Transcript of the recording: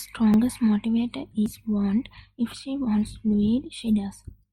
strongest motivator is want - if she wants to do it, she does.